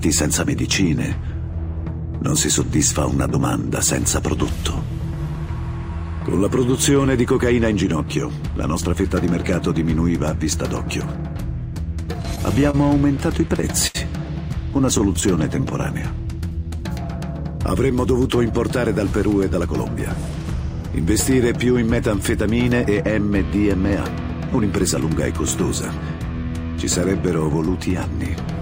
senza medicine. Non si soddisfa una domanda senza prodotto. Con la produzione di cocaina in ginocchio, la nostra fetta di mercato diminuiva a vista d'occhio. Abbiamo aumentato i prezzi, una soluzione temporanea. Avremmo dovuto importare dal Perù e dalla Colombia. Investire più in metanfetamine e MDMA, un'impresa lunga e costosa. Ci sarebbero voluti anni.